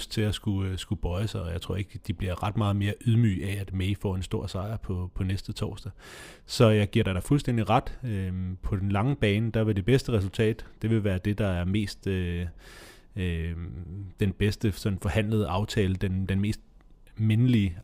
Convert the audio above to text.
til at skulle, øh, skulle bøje sig, og jeg tror ikke, de bliver ret meget mere ydmyge af, at May får en stor sejr på, på næste torsdag. Så jeg giver dig da fuldstændig ret. Øhm, på den lange bane, der vil det bedste resultat, det vil være det, der er mest... Øh, øh, den bedste sådan forhandlede aftale, den, den mest mindelige